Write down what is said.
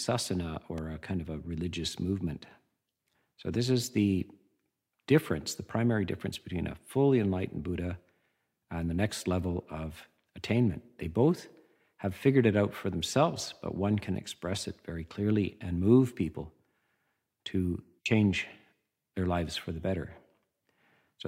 sasana or a kind of a religious movement. So, this is the difference, the primary difference between a fully enlightened Buddha and the next level of attainment. They both have figured it out for themselves, but one can express it very clearly and move people to change their lives for the better. So,